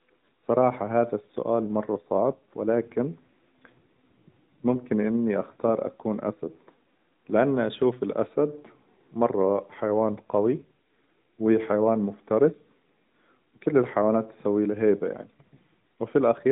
الصراحة هذا السؤال مرة صعب، ولكن ممكن إني أختار أكون أسد، لأنه أشوف الأسد مرة حيوان قوي، وحيوان مفترس، وكل الحيوانات تسوي له هيبة يعني، وفي الأخير